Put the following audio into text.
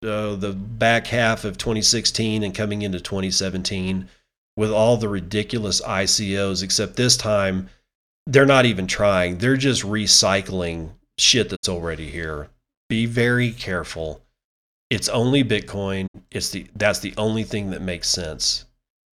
uh, the back half of 2016 and coming into 2017 with all the ridiculous ICOs, except this time they're not even trying. They're just recycling shit that's already here. Be very careful. It's only Bitcoin. It's the that's the only thing that makes sense.